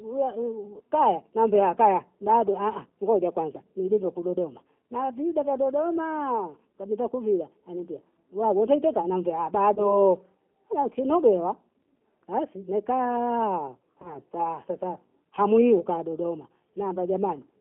kaya mambo ya kaya bado aah ngoja kwanza nilivoku Dododma naviiba vya Dodomaaaah kama natakuvila anambia wa wentotoka namwambia aah bado kila nkinogewa, basi mekaa hata sasa hamu hiyo kaa Dodoma nawambia jamani